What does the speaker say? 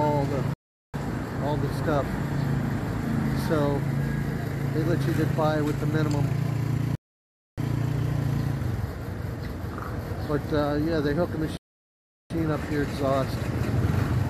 all the, all the stuff. So they let you get by with the minimum. But uh, yeah, they hook a machine up here exhaust.